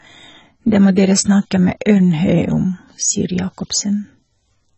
Det må dere snakke med Ørnhøi om, sier Jakobsen.